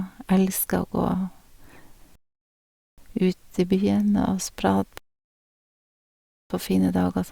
elsker å gå ut i byen og sprade på fine dager